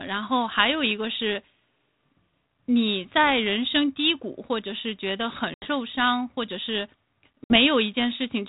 然后还有一个是，你在人生低谷，或者是觉得很受伤，或者是。没有一件事情